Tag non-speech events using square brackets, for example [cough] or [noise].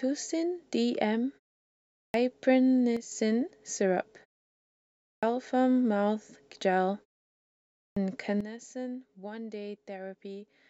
Robitussin D M [unintelligible] Syrup Difflam Mouth [noise] Gel and Canesten one Day Therapy